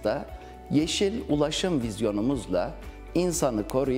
yeşil ulaşım vizyonumuzla insanı koruyan,